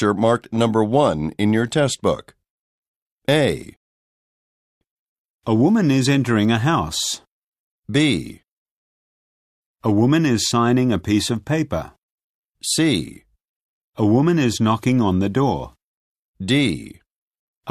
marked number 1 in your test book. A. A woman is entering a house. B. A woman is signing a piece of paper. C. A woman is knocking on the door. D.